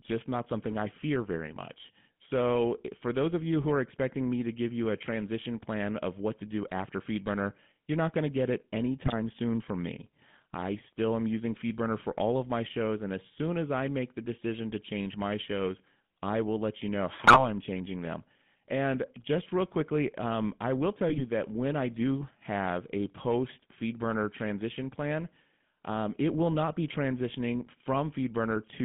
just not something I fear very much. So, for those of you who are expecting me to give you a transition plan of what to do after FeedBurner, you're not going to get it anytime soon from me. I still am using FeedBurner for all of my shows, and as soon as I make the decision to change my shows, I will let you know how I'm changing them. And just real quickly, um, I will tell you that when I do have a post FeedBurner transition plan, um, it will not be transitioning from FeedBurner